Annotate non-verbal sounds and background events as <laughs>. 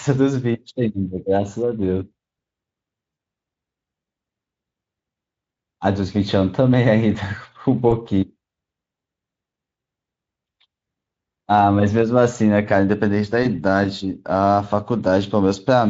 dos 20 ainda, graças a Deus. A dos 20 anos também ainda, <laughs> um pouquinho. Ah, mas mesmo assim, né, cara, independente da idade, a faculdade, pelo menos pra